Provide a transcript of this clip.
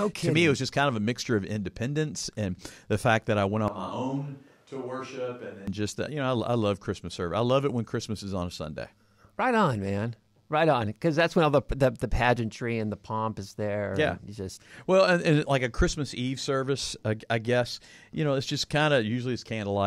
kidding. to me, it was just kind of a mixture of independence and the fact that I went on my own to worship, and then just that you know I, I love Christmas service. I love it when Christmas is on a Sunday. Right on, man. Right on, because that's when all the, the, the pageantry and the pomp is there. Yeah, just well, and, and, like a Christmas Eve service, I, I guess you know it's just kind of usually it's candlelight,